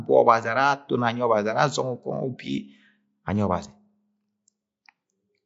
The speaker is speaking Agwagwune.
abo ọbazi ara atom anyi ọbazi, ara azong ukọngọ ubi anyi ọbazi.